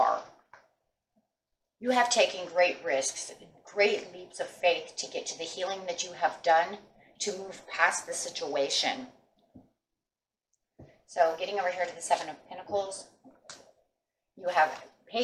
You have taken great risks, great leaps of faith to get to the healing that you have done to move past the situation. So getting over here to the Seven of Pentacles, you have